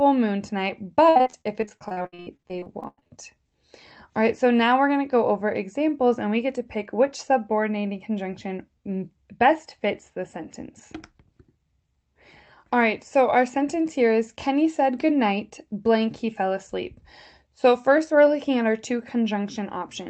full moon tonight, but if it's cloudy, they won't. All right, so now we're going to go over examples and we get to pick which subordinating conjunction best fits the sentence. All right, so our sentence here is Kenny said goodnight, blank he fell asleep. So first we're looking at our two conjunction options,